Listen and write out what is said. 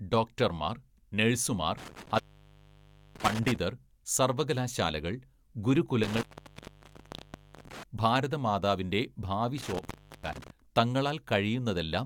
ഡോക്ടര്‍മാര്‍, നഴ്‌സുമാര്‍, പണ്ഡിതര്‍, സര്‍വകലാശാലകള്‍, ഗുരുകുലങ്ങള്‍ ഭാരതമാതാവിന്റെ ഭാവി തങ്ങളാല്‍ കഴിയുന്നതെല്ലാം